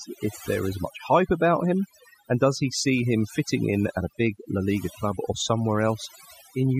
if there is much hype about him, and does he see him fitting in at a big La Liga club or somewhere else in